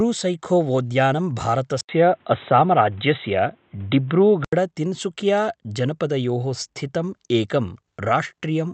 डिब्रूसैखोवोद्यानं भारतस्य अस्सामराज्यस्य डिब्रूगढ़तिनसुकियाजनपदयोः स्थितम् एकं राष्ट्रियम्